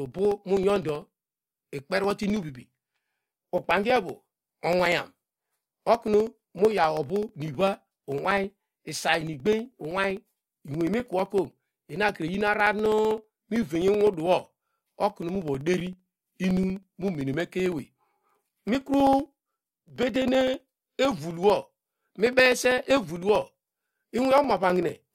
bu nyondo ikperuwte inumavi ukpangiovi nwayan oknu mu yaw ovu iva unway isai nu igben unway imo kwokom? Inakre iyin ararar nu mi venye unwuduno okunu uvo deri inim mu mene mekeny ewey mikru beden evalwo mibewese evalwo inwi omavakne